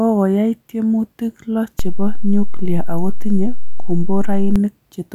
Kokoyai tiemutik lo chebo nyuklia ako tinye komborainik che